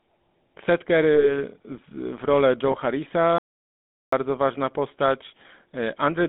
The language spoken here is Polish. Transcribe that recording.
Seth Curry w rolę Joe Harrisa, bardzo ważna postać. Y, Andre